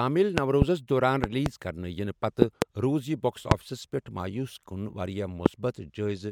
تامِل نٕو روزس دوران رِلیزکرنہٕ یِنہٕ پتہٕ روٗز یہِ بوکس آفِسس پیٹھ مایوس کُن وارِیاہ مُصبت جٲیزٕ